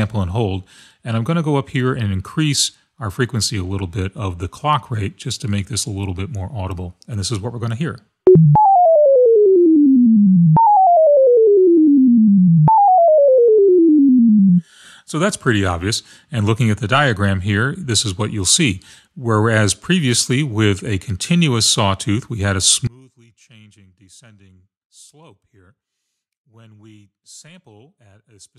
and hold. And I'm going to go up here and increase our frequency a little bit of the clock rate just to make this a little bit more audible. And this is what we're going to hear. So that's pretty obvious. And looking at the diagram here, this is what you'll see. Whereas previously with a continuous sawtooth, we had a smoothly changing descending slope here. When we sample at a